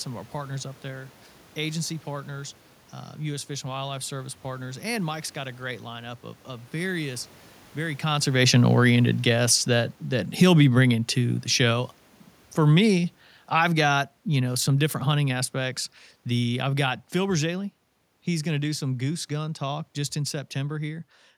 some of our partners up there, agency partners, uh, U.S. Fish and Wildlife Service partners, and Mike's got a great lineup of, of various very conservation oriented guests that that he'll be bringing to the show. For me, I've got you know some different hunting aspects. The I've got Phil Bourjaily, He's going to do some goose gun talk just in September here.